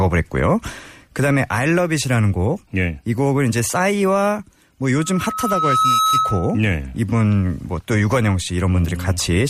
작업을 했고요. 그다음에 I Love It이라는 곡. 예. 이 곡을 이제 싸이와 뭐 요즘 핫하다고 할 수 있는 지코 예. 이분 뭐 또 유건영 씨 이런 분들이 음. 같이